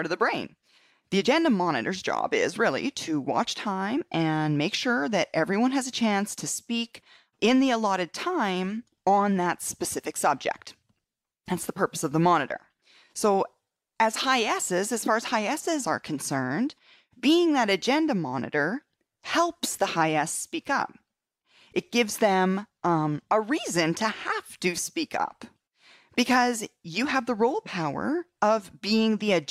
of the brain. The agenda monitor's job is really to watch time and make sure that everyone has a chance to speak in the allotted time on that specific subject. That's the purpose of the monitor. So, as high S's, as far as high S's are concerned, being that agenda monitor helps the high S speak up. It gives them um, a reason to have to speak up, because you have the role power of being the